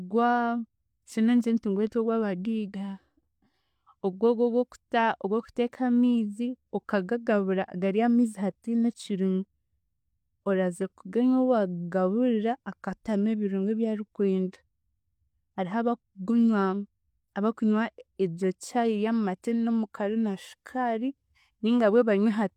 ogwa shana ngire nti ngwete ogw'abagiiga ogwogwo ogw'okuta ogw'okuteeka amiizi okagagabura garya amiizi hatiine ekirimu oraaze kuganya ou waabigaburira akatamu ebirungi ebyarikwenda. Hariho abakugunywa, abakunywa egyo chai y'amate n'omukaru na shukaari ninga bo babinywe